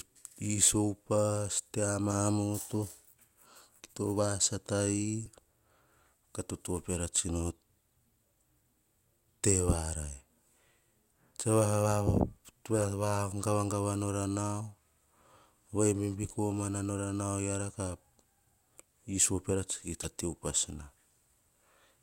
i-iso upas te mamoto, kito vasataii ka toto peara tsino tevarae. tsa vagavagava nora nao, va imbibi komana nora nao, eara ka iso piara tsa kita te upas na.